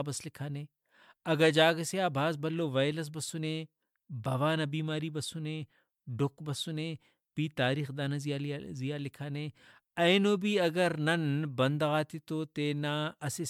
کتابس لکھانے اگہ جاگہ سے آ بھاز بھلو ویل ئس بسنے بوا نا بیماری بسنے ڈکھ بسنے بھی تاریخ دانا زیہا لکھانے اینو بھی اگر نن بندغاتے تو تینا اسہ